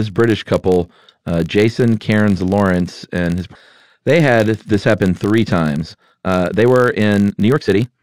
this British couple, uh, Jason Cairns Lawrence and his they had this happen three times. Uh, they were in New York City